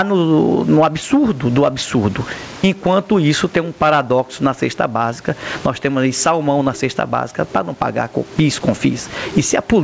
no, no absurdo do absurdo. Enquanto isso, tem um paradoxo na cesta básica. Nós temos aí salmão na cesta básica para não pagar com PIS, com FIS. Isso é a